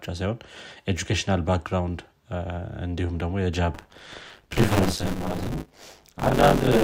ብቻ ሳይሆን ኤጁኬሽናል ባክግራውንድ እንዲሁም ደግሞ የጃብ ፕሪፈረንስህን ማለት ነው አንዳንድ